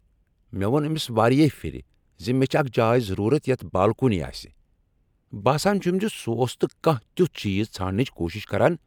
مےٚ ووٚن أمس واریاہ پھر ز مےٚ چھےٚ اکھ جاے ضرورت یتھ بالکونی آسہ۔ باسان چھم ز سہ اوس نہٕ کانہہ تیتھ چیز ژھانڈنٕچ کوشش کران